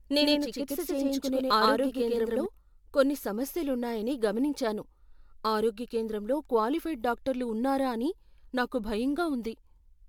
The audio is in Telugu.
నేను చికిత్స చేయించుకునే ఆరోగ్య కేంద్రంలో కొన్ని సమస్యలున్నాయని గమనించాను. ఆరోగ్య కేంద్రంలో క్వాలిఫైడ్ డాక్టర్లు ఉన్నారా అని నాకు భయంగా ఉంది.